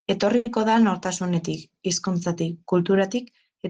Etorriko da nortasunetik, hizkuntzatik, kulturatik,